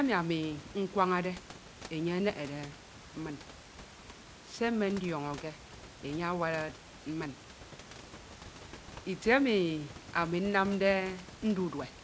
emi ami mewan̄ade, enye enen̄ere min se mme n̄dion̄ọke enye nko